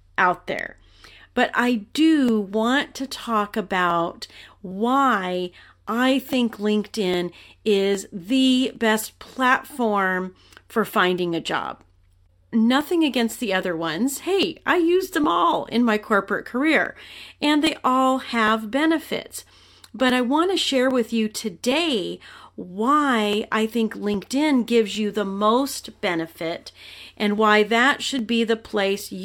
out there. But I do want to talk about why I think LinkedIn is the best platform for finding a job nothing against the other ones. Hey, I used them all in my corporate career, and they all have benefits. But I want to share with you today why I think LinkedIn gives you the most benefit and why that should be the place